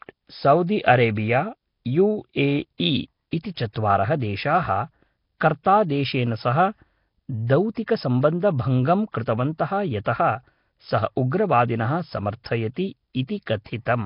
Saudi Arabia, U A E इति चत्वारः देशाः कतार्देशेन सह दौतिकसम्बन्धभङ्गं कृतवन्तः यतः सः उग्रवादिनः समर्थयति इति कथितम्।